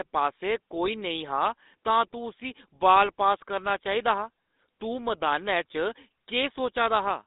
आस्सै-पास्सै कोई नेईं हा तां तूं उस्सी बाल पास करना चाहिदा हा। तूं मदानै च केह् सोचा दा हा?